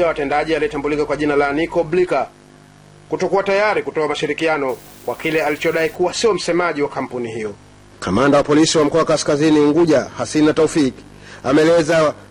wa watendaji aliyetambulika kwa jina la Nico Blika kutokuwa tayari kutoa mashirikiano kwa kile alichodai kuwa sio msemaji wa kampuni hiyo. Kamanda wa polisi wa mkoa wa Kaskazini Unguja Hasina Taufiki ameeleza